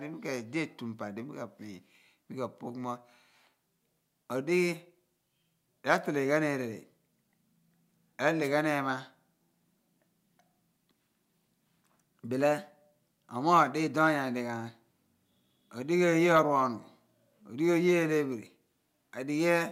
di etum pa di mi ka poor adighi mi apogh mi odi ra/fece ghan erele r'ahle ghan ehma bile omoogh diidoony adighaagh odighi oye oruonu odghi oye elephiri adighi